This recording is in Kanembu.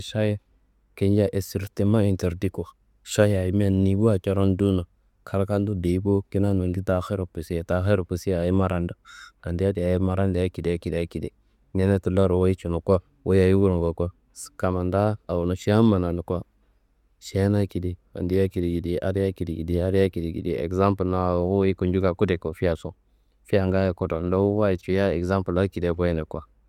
šayi kinja striktema interdi ko. Šayiayi ayimia nivoa coron duno kalkallo deyi bo, kina nondi taa herro kusuyia taa herro kusuyia taa ayi maradando? Andi adi a maradundea akedi, akedi, akedi, ñene tulloro wuyi cinu ko, wuyi ayi gulko ko? Kammanda awono šean mananu ko šean akedi andiyi akedi gidiye, adeye akedi gidiye, adeye akedi gidiye, eksampul awonun wuyi kucuka kude ko feyeyáso, feyeyá ngaayo kudon nduwu wayi cia eksampul akedia goyine ko.